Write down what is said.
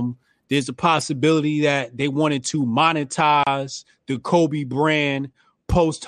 there's a possibility that they wanted to monetize the Kobe brand post